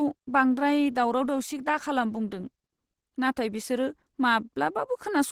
बांद्राय दावराव दावसि दाखालाम बुंदों, नाथाय बिसोर माब्लाबाबो खोनासङा!